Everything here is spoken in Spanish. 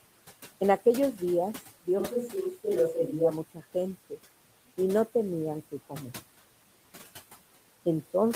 En aquellos días vio Jesús que lo seguía mucha gente y no tenían que comer. Entonces